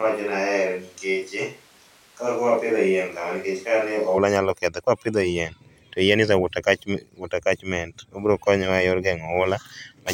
awacho nahere nikechekakoro wapidho yien kama nikech ka noula nyalo kethe ,kawa pidhi yien to yien is a water catchement obiro konyo wa e gengo oula